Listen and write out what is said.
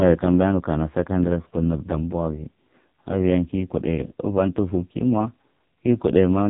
nakanda nuka na secondary school damboa aviyan kikudda ivanthur kimo kikudda mowanti